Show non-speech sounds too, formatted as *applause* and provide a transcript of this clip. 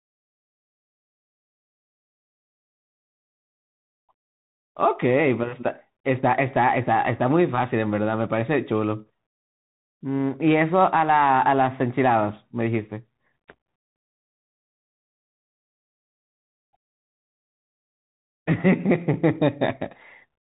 Ok, pero está, está, está, está, está muy fácil, en verdad, me parece chulo. Mm, y eso a la, a las enchiladas, me dijiste. *laughs*